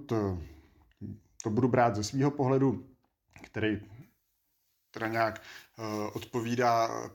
e, to budu brát ze svého pohledu, který teda nějak e, odpovídá